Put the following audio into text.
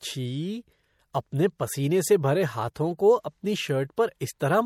छी! अपने पसीने से भरे हाथों को अपनी शर्ट पर इस तरह